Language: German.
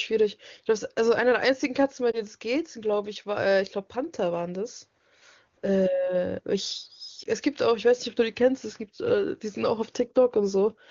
schwierig. Ich glaube, also eine der einzigen Katzen, bei denen es geht, glaube ich, war, äh, ich glaube, Panther waren das. Äh, ich, es gibt auch, ich weiß nicht, ob du die kennst, es gibt, äh, die sind auch auf TikTok und so.